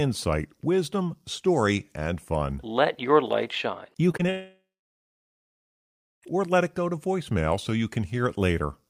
insight, wisdom, story, and fun. Let your light shine. You can or let it go to voicemail so you can hear it later.